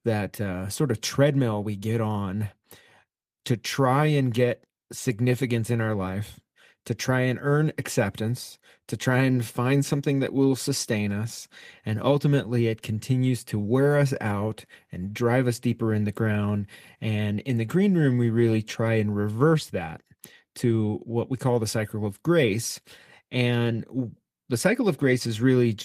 that uh, sort of treadmill we get on to try and get significance in our life, to try and earn acceptance, to try and find something that will sustain us, and ultimately it continues to wear us out and drive us deeper in the ground. And in the green room, we really try and reverse that to what we call the cycle of grace. And the cycle of grace is really